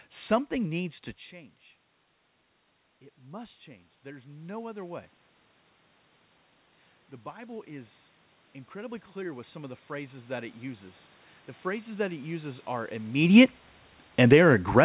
something needs to change. It must change. There's no other way. The Bible is incredibly clear with some of the phrases that it uses. The phrases that it uses are immediate and they are aggressive.